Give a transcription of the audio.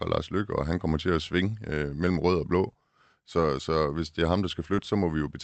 Lars Lykke, og han kommer til at svinge øh, mellem rød og blå. Så, så hvis det er ham, der skal flytte, så må vi jo